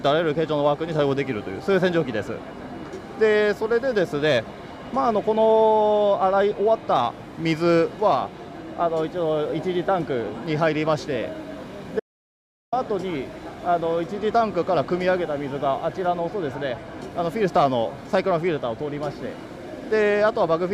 とあらゆる形状のワークに対応できるというそういう洗浄機です。でそれでですね、まあ、あのこの洗い終わった水はあの一応1次タンクに入りましての後にあの1次タンクから汲み上げた水があちらのそうですねあのフィルターのサイクロンフィルターを通りましてであとはバグフ